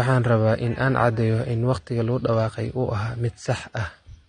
Waxaan rabaa in aan caddeeyo in waqtiga lagu dhawaaqay uu ahaa mid sax ah.